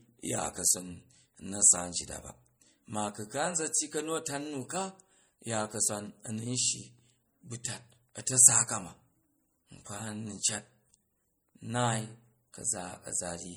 ya ka̱son u na̱san ryit da ba, ma kuka nza tyyi ka̱nu-a̱tam nu ka ya ka̱son a nun shyi bu̱ tat a̱tasa ka ma nkpa nanu n cat naai ka̱za a za ryyi